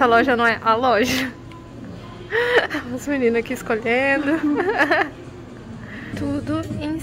loja não é a loja. Os meninos aqui escolhendo. Tudo em